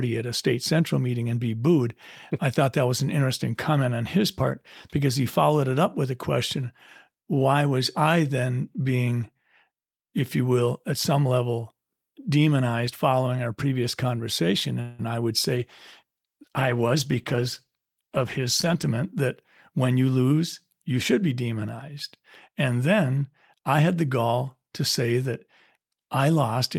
at a state central meeting and be booed. I thought that was an interesting comment on his part because he followed it up with a question why was I then being, if you will, at some level demonized following our previous conversation? And I would say I was because of his sentiment that when you lose, you should be demonized. And then I had the gall to say that I lost